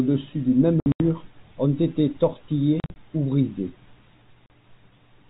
au-dessus du même mur ont été tortillées ou brisées.